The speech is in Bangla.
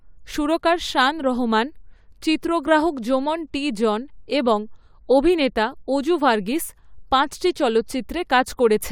সুরকার শান রহমান, চিত্রগ্রাহক জোমন টি. জন এবং অভিনেতা অজু ভার্গিস পাঁচটি চলচ্চিত্রে কাজ করেছেন।